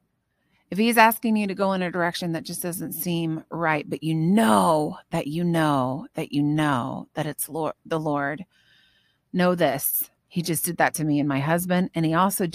if he's asking you to go in a direction that just doesn't seem right but you know that you know that you know that it's lord the lord know this he just did that to me and my husband and he also